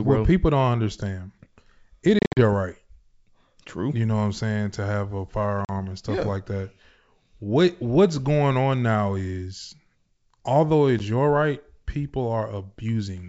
bro. What people don't understand, it is your right. True. You know what I'm saying to have a firearm and stuff yeah. like that. What what's going on now is, although it's your right, people are abusing